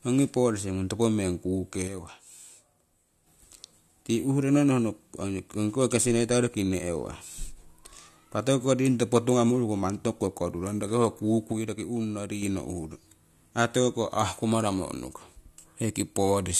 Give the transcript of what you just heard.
ongi polisi ngung topo meng kukewah. Tii uhurono nohnno tiki ongi kesinoitaki ne'wah impa tikoko ringkoto potungamo uruku manni tokuko korurong, roki hoo kuukui roki unnoo rinno uhurong aii tikoko aahkumaramo unnukong hoki polisi